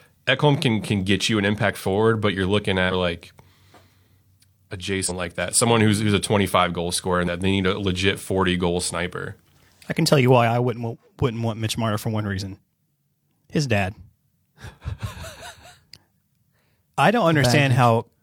Ekholm can can get you an impact forward, but you're looking at like a Jason like that, someone who's who's a 25 goal scorer. that; they need a legit 40 goal sniper. I can tell you why I wouldn't wouldn't want Mitch Marner for one reason. His dad. I don't understand how